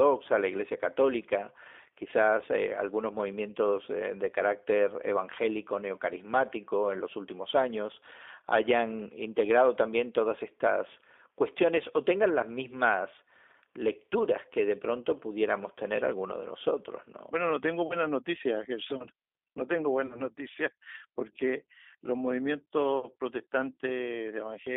Ortodoxa, la Iglesia Católica, quizás eh, algunos movimientos eh, de carácter evangélico neocarismático en los últimos años, hayan integrado también todas estas cuestiones o tengan las mismas lecturas que de pronto pudiéramos tener alguno de nosotros. ¿no? Bueno, no tengo buenas noticias, Gerson. No tengo buenas noticias porque los movimientos protestantes